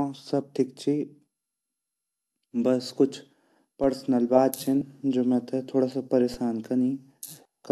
सब ठिक ची बस कुछ पर्सनल बात ची जु मेते थोड़ा सा परेशान कनि अर